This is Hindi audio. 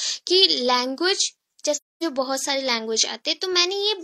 कि language जैसे बहुत सारे लैंग्वेज आते हैं तो मैंने ये